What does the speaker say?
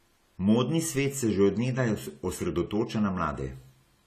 Modni svet se že od nekdaj osredotoča na mlade.